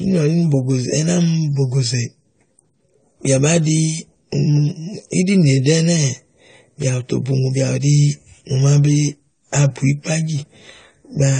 Níìlɔ ɖi ni bògòzè ɛnɛ́ àámi bògòzè blà bá ɖi uŋ íɖìnè ɖèé ɛnɛ́ɛ̀ bìà bù tò bù ùŋòò, bìà bùɖi mò màa be yi ba bu ikpájì màa